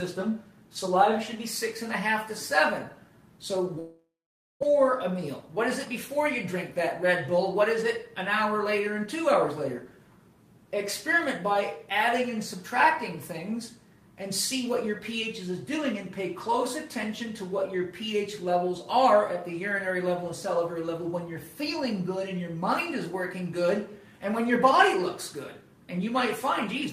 system, saliva should be 6.5 to 7. So, what before a meal? What is it before you drink that Red Bull? What is it an hour later and two hours later? Experiment by adding and subtracting things and see what your pH is doing and pay close attention to what your pH levels are at the urinary level and salivary level when you're feeling good and your mind is working good and when your body looks good. And you might find, geez,